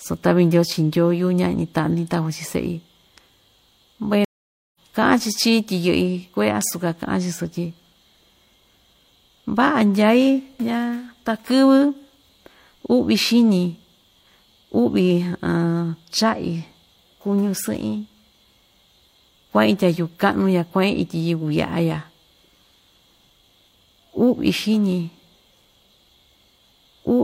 Su ta'vi ndyoo chii ndyoo yu'u ña'ñi ta'a‑ndi takuan chi'in se'i bueno ka'an chi chií tyi yɨ'i kue'e azuka ka'an‑chi sotyi va'a ndyaí ñaa takɨvɨ u'vi xiñi u'vi cha'i kuñu sɨɨn‑ii kua'in tya yuu ka'nu ya kua'in ityi yukuya'a ya u'vi xi'ñi